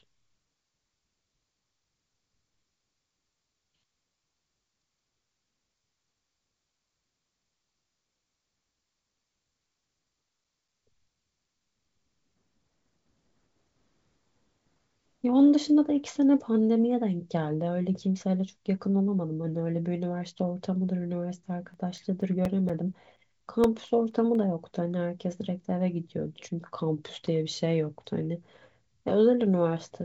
Ya onun dışında da iki sene pandemiye denk geldi. Öyle kimseyle çok yakın olamadım. Hani öyle bir üniversite ortamıdır, üniversite arkadaşlığıdır göremedim. Kampüs ortamı da yoktu. Hani herkes direkt eve gidiyordu. Çünkü kampüs diye bir şey yoktu. Hani Ya özel üniversite